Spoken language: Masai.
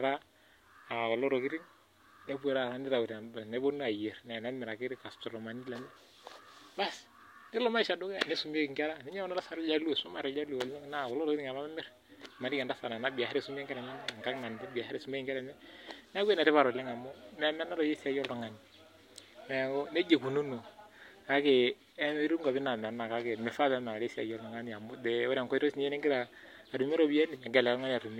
nepwo taata aitau, nepwonu aayierr, nemirakini irkastomani lenye, bas nelo maisha dukuya, neisumieki inkera, isumate iljaluo oleng naa kulo emirr, maniki entasat naa ena biashara eesita peesumie nkera enye. Neeku enetipat oleng, memenaaroyu esiai oltung'ani neeku nija ikununo. Neeku kake etii nkwapi naamenaa kake mifaa nimenaa esiai oltung'ani amu ore enkoitoi nigira atumie iropiyiani, megira ele tung'ani atumie